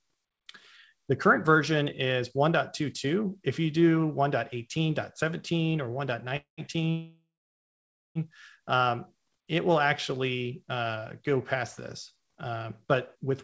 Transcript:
The current version is 1.22. If you do 1.18.17 or 1.19, um, it will actually uh, go past this. Uh, but with